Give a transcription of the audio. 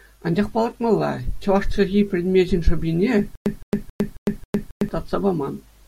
Анчах палӑртмалла: чӑваш чӗлхи предмечӗн шӑпине татса паман.